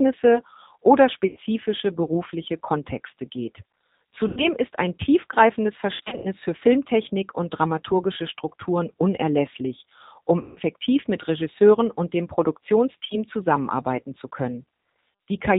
oder spezifische berufliche Kontexte geht. Zudem ist ein tiefgreifendes Verständnis für Filmtechnik und dramaturgische Strukturen unerlässlich, um effektiv mit Regisseuren und dem Produktionsteam zusammenarbeiten zu können. Die